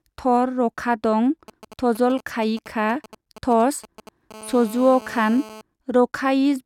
थर-रखादं थजलखायिखा थस-सजुवखान रखायिजबोयिखाव